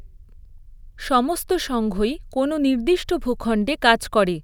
সমস্ত সংঘই কোন নির্দিষ্ট ভূখন্ডে কাজ করে।